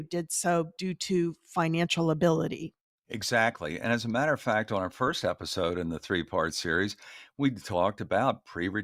did so due to financial ability. Exactly. And as a matter of fact, on our first episode in the three part series, we talked about pre